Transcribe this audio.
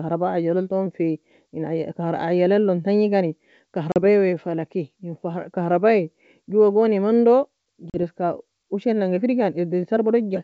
كهرباء ajalalton fei in ajalallon tanchi kani كهرباء wei fala ki, en كهرباء juwa goon mando jereska ushaienanga firgikani edin sarbei log